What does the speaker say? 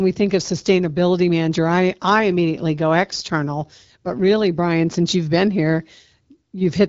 we think of sustainability manager, I, I immediately go external. But really, Brian, since you've been here, you've hit